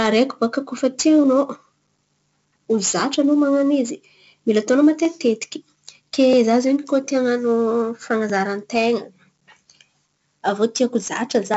araiky baka koa fa tianao ho zatra anao man̈ano izy, mila ataonao matetitekiky. Ke za zen̈y koa ty han̈ano fan̈azaran-tain̈a aviô tiàko zatra za